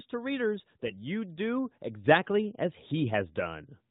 to readers that you do exactly as he has done.